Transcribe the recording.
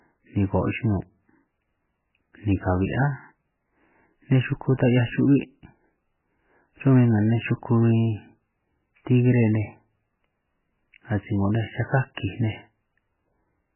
ni ko'o' chuj ñun' ni kahui' áj, nej chuku tan 'hiaj chu'bi' run' bin nej chuku huin tigre nej asi 'ngo nej chaká kij nej